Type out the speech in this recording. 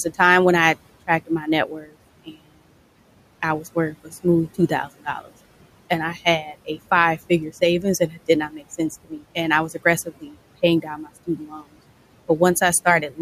a time when I tracked my net worth and I was worth a smooth two thousand dollars. And I mm-hmm. had a five figure savings and it did not make sense to me. And I was aggressively paying down my student loans. But once I started